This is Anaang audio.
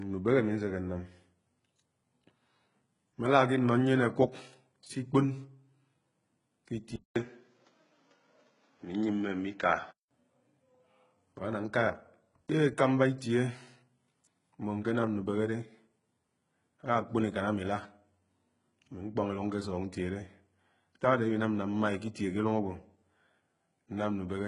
mbúbéhẽ aséké ñam mme àlákí inó ñyíén àkúk siápín ké itie ade? Ami ñyimé ami ìká, ké ènámbá itie moho nké nam nùbéhẽdẽ áná àkpóñ ìkán ami ilá ami mkpong ilúng nké síde ñtie dé nták adé awinám ná mmá íkitiè ki-ilúng ágwo nám ñùbẽhẽ